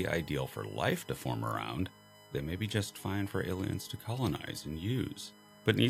ideal for life to form around, they may be just fine for aliens to colonize and use. But